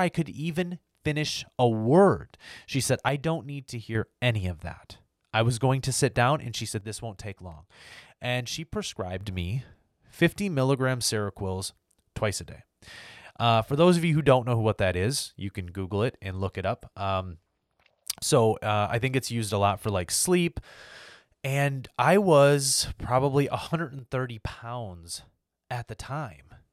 I could even finish a word, she said, I don't need to hear any of that. I was going to sit down, and she said, This won't take long. And she prescribed me 50 milligram Seroquel's twice a day. Uh, for those of you who don't know what that is, you can Google it and look it up. Um, so uh, I think it's used a lot for like sleep. And I was probably 130 pounds at the time